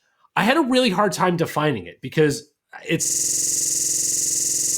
I had a really hard time defining it because it's